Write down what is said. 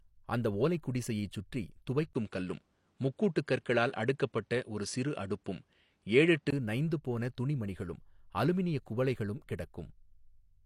அந்த ஓலைக் குடிசையை சுற்றி துவைக்கும் கல்லும் முக்கூட்டுக் கற்களால் அடுக்கப்பட்ட ஒரு சிறு அடுப்பும் ஏழெட்டு நைந்து போன துணிமணிகளும் அலுமினியக் குவளைகளும் கிடக்கும்.